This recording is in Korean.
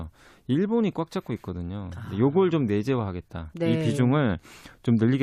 일본이 꽉 잡고 있거든요. 아. 요걸 좀 내재화하겠다. 네. 이 비중을 좀 늘리겠다.